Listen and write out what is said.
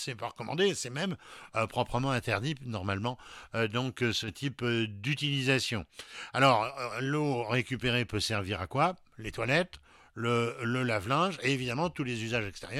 pas recommandé, c'est même euh, proprement interdit normalement euh, donc ce type d'utilisation. Alors l'eau récupérée peut servir à quoi Les toilettes, le lave-linge et évidemment tous les usages extérieurs,